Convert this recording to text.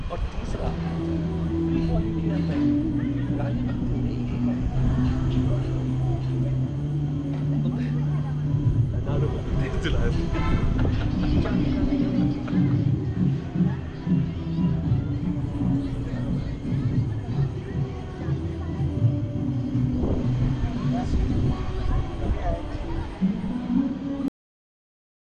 और तीसरा Thank